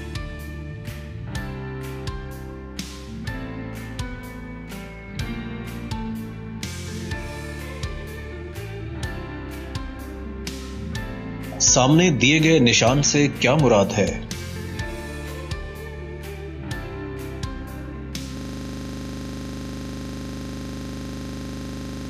सामने दिए गए निशान से क्या मुराद है